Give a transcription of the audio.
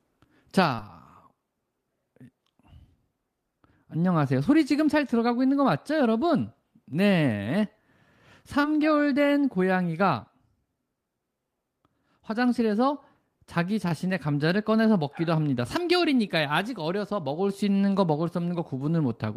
자, 안녕하세요. 소리 지금 잘 들어가고 있는 거 맞죠, 여러분? 네. 3개월 된 고양이가 화장실에서 자기 자신의 감자를 꺼내서 먹기도 합니다. 3개월이니까요. 아직 어려서 먹을 수 있는 거 먹을 수 없는 거 구분을 못